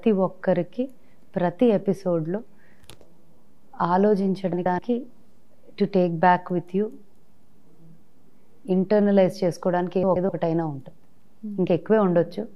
ఒక్కరికి ప్రతి ఎపిసోడ్లో ఆలోచించడానికి to take back with you internalize చేసుకోవడానికి ఏదో ఒకటైనా ఉంటుంది hmm. ఇంకెక్కువే ఉండొచ్చు